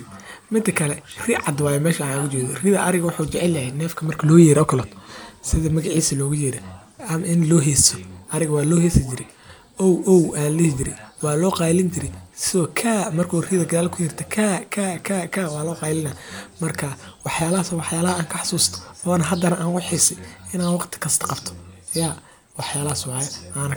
midakale ri cad waye meshan waxan oga jedo rida ariga waxuu jecelyahay nefka marki looyero oo kala sidi magaciisa loguyeera in loo heeso ariga waa lohesi jiray ow ow aya ladihi jire waa lo qaylin jire so kaa marki rida gadal kayerto kaa kaa kaa waa lo qaylina marka waxyalahas waxyala aan kaxasusta oona hadana aan u xiise inaan waqti kasta qabta iya waxyalahas waye ana